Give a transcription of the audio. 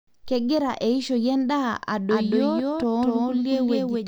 kengira eishoi endaa adoyoyio tongulie wejitin.